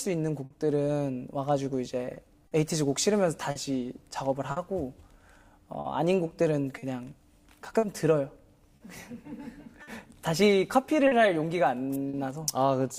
수 있는 곡들은 와가지고 이제 에이티즈 곡 실으면서 다시 작업을 하고 어, 아닌 곡들은 그냥 가끔 들어요. 다시 카피를 할 용기가 안 나서. 아, 그렇지